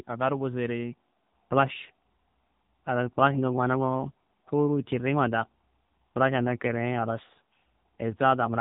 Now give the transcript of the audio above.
agar buzu re pulaš. Halas « pulaš » indoo, mana ma fôruu ciirima daa furaša nakere halas êza daa mura